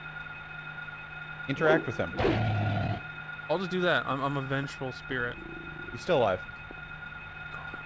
Interact with him. I'll just do that. I'm, I'm a vengeful spirit. He's still alive.